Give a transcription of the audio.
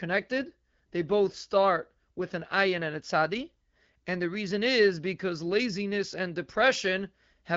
interconnected. They both start with an ayin and a tzadi. And the reason is because laziness and depression have